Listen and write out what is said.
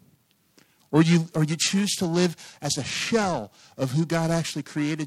Or you, or you choose to live as a shell of who God actually created